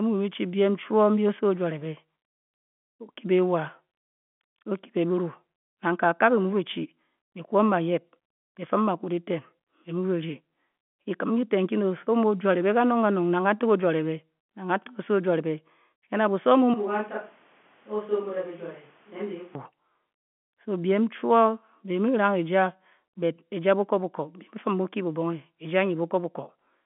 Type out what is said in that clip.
wa mbe osowor ojualebe okibe a wa okibe keru nka be ma chi be kum bayep be kun leped le te be mu do ke tem ke teh nkene na osowa omu o juale be kanong kanon na kanjen osowor ogua le be kem bosung mbu mbu nan teb osowor o mu ba bu jua le bem kan tep tow be mua lang eja eya bokwup bokwup be femhoki bur bonk eh ejar nye bokub bokub